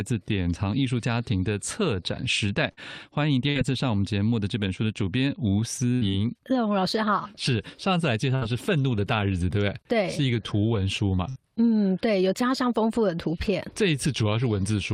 自典藏艺术家庭的《策展时代》，欢迎第二次上我们节目的这本书的主编吴思莹。乐荣老师好，是上次来介绍的是《愤怒的大日子》，对不对？对，是一个图文书嘛？嗯，对，有加上丰富的图片。这一次主要是文字书